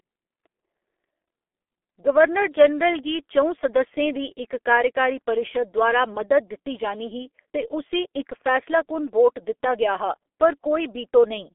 Governor general गी च'ऊं सदस्यें दी इक कार्यकारी परिशद् द्वारा मदद दित्ती जानी ही ते उस्सी इक फैसलाकुन वोट दित्ता गेआ हा पर कोई वीटो नेईं।